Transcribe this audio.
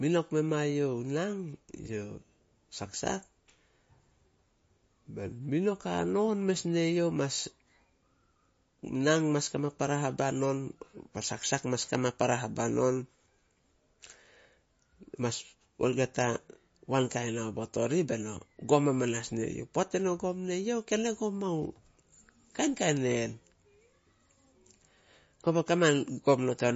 minok memae youh in nang yo saksak, minok hanon mes ne youh, nang mas koma para haban on, saksak mas koma para haban on. orih beno gom hamanas ne youh. Poat eno gom ne youh, ken e gom mao kainkain neen, koba kaman gom not yain